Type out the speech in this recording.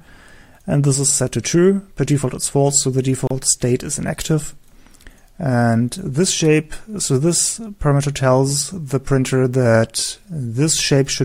and this is set to true. by default, it's false, so the default state is inactive. And this shape, so this parameter tells the printer that this shape should